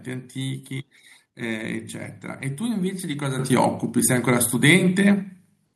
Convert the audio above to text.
antichi, eh, eccetera. E tu invece di cosa ti occupi? Sei ancora studente?